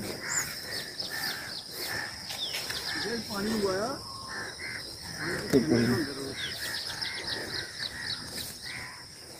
sir